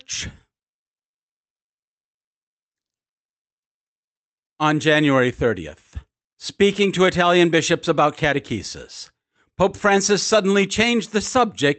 On January 30th, speaking to Italian bishops about catechesis, Pope Francis suddenly changed the subject